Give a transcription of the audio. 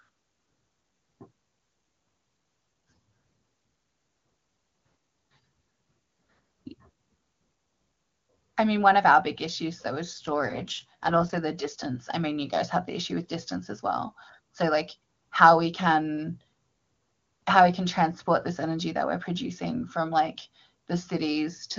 I mean, one of our big issues though is storage and also the distance. I mean, you guys have the issue with distance as well. So like how we can how we can transport this energy that we're producing from like the cities to